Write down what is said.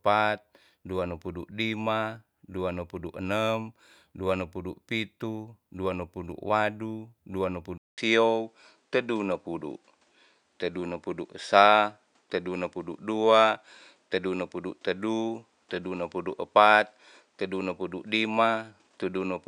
epat, dua nepudu lima, dua nepudu enam, dua nepudu pitu, dua nepudu wadu, dua nepudu siuw, tedu nepudu, tedu nepudu esa, tedu nepudu dua, tedu nepudu tedu, tedu nepudu epat, tedu nepudu lima, tedu nepudu